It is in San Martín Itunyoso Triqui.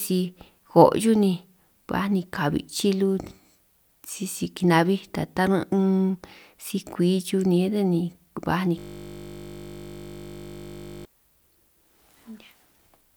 sisi ko' chuj ni ba ni ni kabi' chilu, sisi kanabij ta taran' inn si-kwi chuj ni be ta ni ba ni